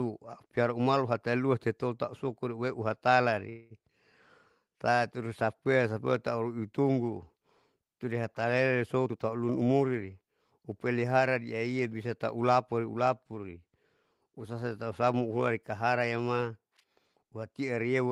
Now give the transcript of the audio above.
aupiara umaluhatalua tetotausukuaeuweu hatalare taturusapeasapea tauitunggu turihatalea soututaulun umuri upelihara yiiyaiya bisa tau ulapule upulapuri usasatausamu uheri kaharayama uaitiarieu